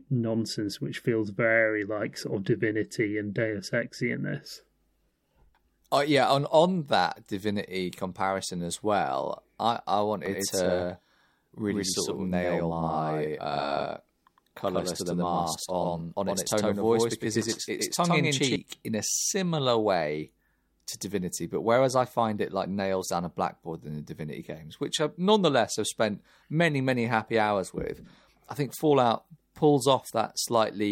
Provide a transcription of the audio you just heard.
nonsense, which feels very like sort of divinity and Deus Ex in this. Oh yeah, on on that divinity comparison as well, I I wanted to really sort of nail my uh, colours to the mast on on its tone of voice because it's it's tongue in cheek in a similar way to Divinity, but whereas I find it like nails down a blackboard in the Divinity games, which I nonetheless have spent many, many happy hours with, I think Fallout pulls off that slightly,